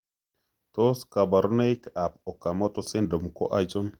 Tos kaborunoik ab okamoto syndrome ko achon?